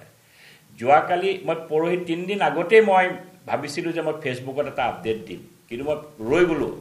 যোৱাকালি মই পৰহি তিনিদিন আগতেই মই ভাবিছিলোঁ যে মই ফেচবুকত এটা আপডেট দিম কিন্তু মই ৰৈ গ'লোঁ